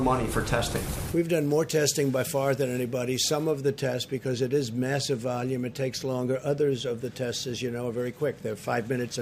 money for testing? We've done more testing by far than anybody. Some of the tests, because it is massive volume, it takes longer. Others of the tests, as you know, are very quick. They're five minutes